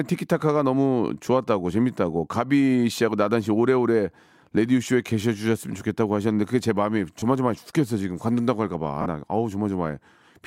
티키타카가 너무 좋았다고 재밌다고 가비 씨하고 나단 씨 오래오래 레디오 쇼에 계셔 주셨으면 좋겠다고 하셨는데 그게 제 마음이 조마조마해 죽겠어 지금 관둔다고 할까봐 아, 나 아우 조마조마해.